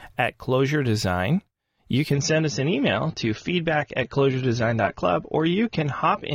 at Clojure Design you can send us an email to feedback at clojuredesign.club, or you can hop in